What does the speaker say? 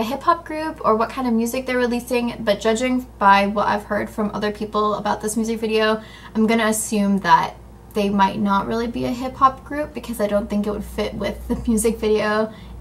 hip-hop group or what kind of music they're releasing but judging by what I've heard from other people about this music video I'm gonna assume that they might not really be a hip-hop group because I don't think it would fit with the music video